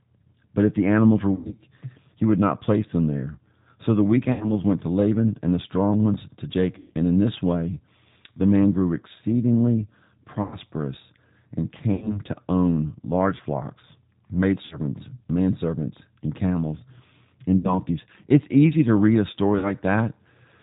But if the animals were weak, he would not place them there. So the weak animals went to Laban, and the strong ones to Jacob. And in this way, the man grew exceedingly prosperous and came to own large flocks, maidservants, manservants, and camels and donkeys. It's easy to read a story like that